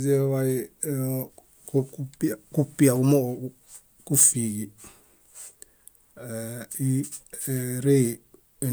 Źeźiḃay éé- ku- kupiaġumooġo kúfiġi. Ee íi éérei